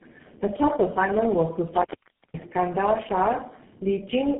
The class assignment was to study Iskandar Shah Lee Tjin